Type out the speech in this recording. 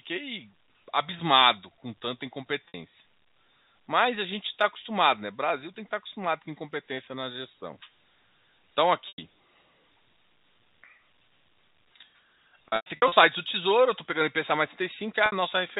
fiquei abismado com tanta incompetência. Mas a gente está acostumado, né? Brasil tem que estar tá acostumado com incompetência na gestão. Então, aqui. Ah, esse aqui é o site do Tesouro, eu estou pegando o IPCA mais 35, que é nossa